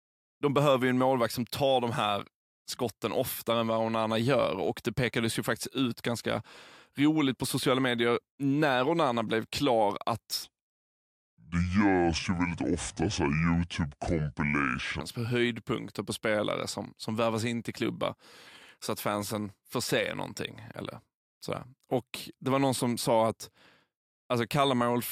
de behöver ju en målvakt som tar de här skotten oftare än vad Onana gör och det pekades ju faktiskt ut ganska roligt på sociala medier när Onana blev klar att det görs ju väldigt ofta så Youtube compilations på höjdpunkter på spelare som, som värvas in till klubbar så att fansen får se någonting. Eller så Och det var någon som sa att Alltså kallar mig old